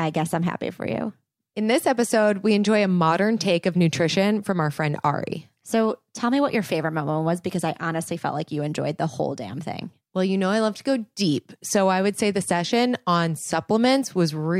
I guess I'm happy for you. In this episode, we enjoy a modern take of nutrition from our friend Ari. So tell me what your favorite moment was because I honestly felt like you enjoyed the whole damn thing. Well, you know, I love to go deep. So I would say the session on supplements was